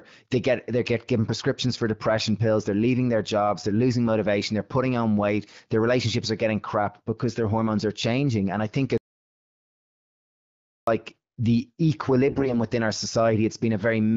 they get they get given prescriptions for depression pills. They're leaving their jobs. They're losing motivation. They're putting on weight. Their relationships are getting crap because their hormones are changing. And I think it's like the equilibrium within our society. It's been a very